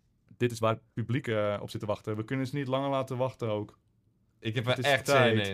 Dit is waar het publiek eh, op zit te wachten. We kunnen ze niet langer laten wachten ook. Ik heb er echt zin